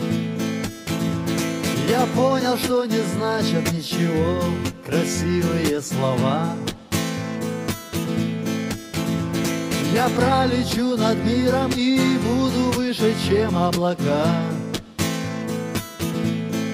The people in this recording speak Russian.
Я понял, что не значат ничего Красивые слова Я пролечу над миром и буду выше, чем облака